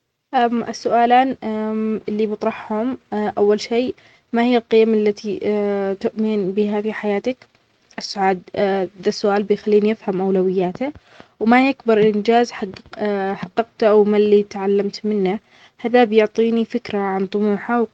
السؤال الأول: "ما أكثر شيء تحبه في حياتك؟" هذا يساعدني أفهم شغفه واهتماماته. السؤال الثاني: "إذا كان بإمكانك تغيير شيء واحد في حياتك، شو بيكون؟" هذا يكشف عن تطلعاته